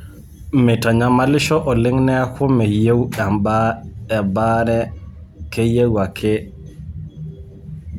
mmeitanyamalisho oleng neeku meyieu ebaare keyieu ake